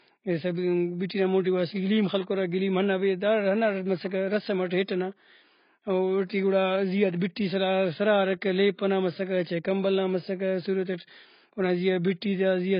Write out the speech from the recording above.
بٹی نا مون ٹی گڑا اسیکہ گلیم خلکرہ گلیم ئنا داڑا ہنداڑٹ مسکہ رسم اٹ ہیٹ ئنا اوٹی گڑا زیہا تہ بٹیس ہرا سرارکہ لیپ ئنا مسکہ چائے کمبل نا مسکہ صورت اونا زیہا بٹی تا زیہا